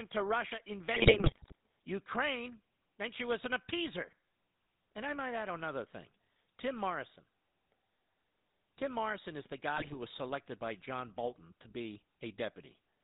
to Russia invading Ukraine, then she was an appeaser. And I might add another thing Tim Morrison. Tim Morrison is the guy who was selected by John Bolton to be a deputy,